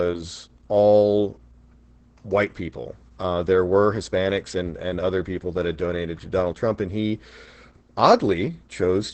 was all white people. Uh, there were Hispanics and, and other people that had donated to Donald Trump, and he oddly chose